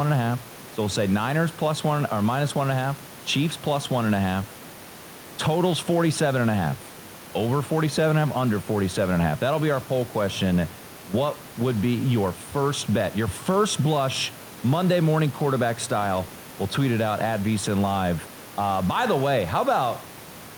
and a half. So we'll say Niners plus one or minus one and a half, Chiefs plus one and a half, totals 47 and a half, over 47 and a half, under 47 and a half. That'll be our poll question. What would be your first bet, your first blush Monday morning quarterback style? We'll tweet it out at VSIN Live. Uh, by the way, how about